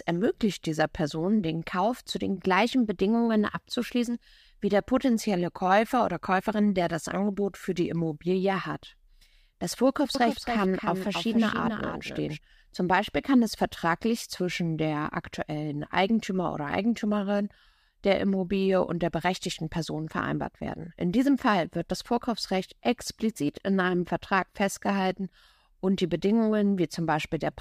ermöglicht dieser Person, den Kauf zu den gleichen Bedingungen abzuschließen wie der potenzielle Käufer oder Käuferin, der das Angebot für die Immobilie hat. Das Vorkaufsrecht kann auf verschiedene Arten entstehen. Zum Beispiel kann es vertraglich zwischen der aktuellen Eigentümer oder Eigentümerin der Immobilie und der berechtigten Person vereinbart werden. In diesem Fall wird das Vorkaufsrecht explizit in einem Vertrag festgehalten und die Bedingungen, wie zum Beispiel der